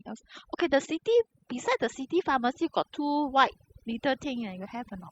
else okay the city beside the city pharmacy got two white little thing you have or not